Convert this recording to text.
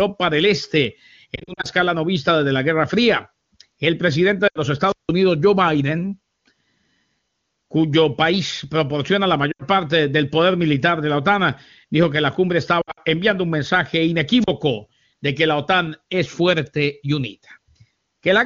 Europa del Este en una escala no vista desde la Guerra Fría. El presidente los Estados Unidos, Joe Biden, cuyo país proporciona la mayor parte del poder militar de la OTAN, dijo que la cumbre estaba enviando un mensaje inequívoco de que la OTAN es fuerte y unida. Que la